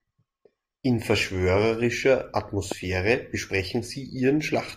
In verschwörerischer Atmosphäre besprechen sie ihren